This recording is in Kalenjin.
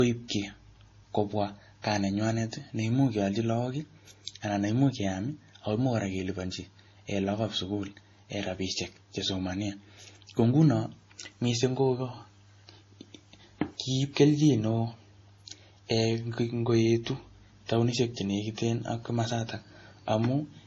koibchi kobwa kaa nenywaneti neimuch koyochi lagoki anan neimuch keam akoimuch kora koliponchi lagokab sugul rapishek chesomonen ko ngunoni mising kiip kelchin neoo en konkoetu taonishek chenekiten ak komosotok amun